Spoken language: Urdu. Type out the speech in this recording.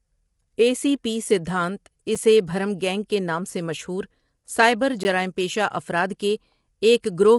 اے سی پی سدھانت اسے بھرم گینگ کے نام سے مشہور سائبر جرائم پیشہ افراد کے ایک گروہ